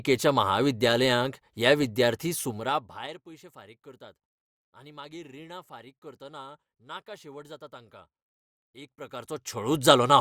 महाविद्यालयांक हे विद्यार्थी सुमराभायर पयशे फारीक करतात. आनी मागीर रिणां फारीक करतना नाका शेवट जाता तांकां. एक प्रकारचो छळूच जालोना